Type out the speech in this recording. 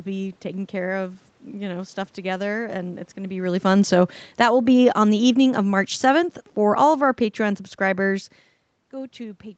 be taking care of, you know, stuff together and it's going to be really fun. So that will be on the evening of March 7th for all of our Patreon subscribers go to